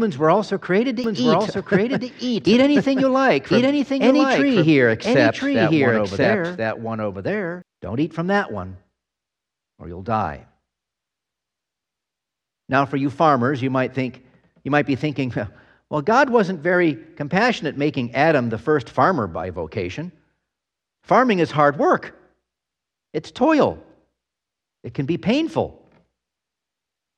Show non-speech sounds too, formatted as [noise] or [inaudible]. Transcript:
were also created to eat. [laughs] eat anything you like from any tree here except that one over there. Don't eat from that one, or you'll die. Now, for you farmers, you might think, you might be thinking, well, God wasn't very compassionate making Adam the first farmer by vocation. Farming is hard work. It's toil. It can be painful.